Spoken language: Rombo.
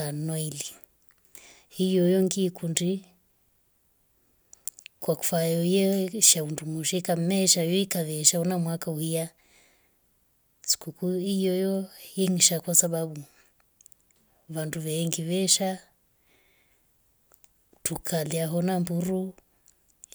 noili. hiyoyo ngikundi kwa kufayo ye shevu ndungumshika me shavikai nshaona mwaka uya. sikuku iyoyo hingisha kwasabu vandu veingusha tukalia hona mburu